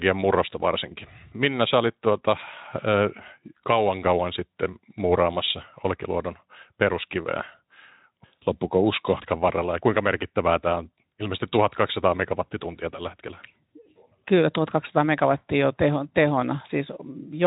murrosta varsinkin. Minna, sä olit tuota, äh, kauan kauan sitten muuraamassa Olkiluodon peruskiveä. Loppuko usko varrella ja kuinka merkittävää tämä on? Ilmeisesti 1200 megawattituntia tällä hetkellä. Kyllä, 1200 megawattia jo teho, tehona. Siis,